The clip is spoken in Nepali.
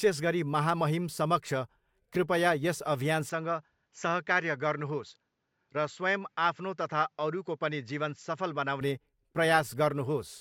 विशेषगरी महामहिम समक्ष कृपया यस अभियानसँग सहकार्य गर्नुहाेस् र स्वयं अाफ्नाे तथा अरूकाे पनि जीवन सफल बनाउने प्रयास गर्नुहाेस्।